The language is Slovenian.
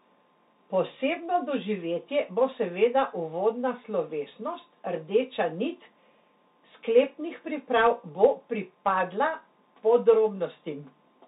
Posebno doživetje bo seveda uvodna slovesnost, rdeča nit sklepnih priprav bo pripadla podrobnostim.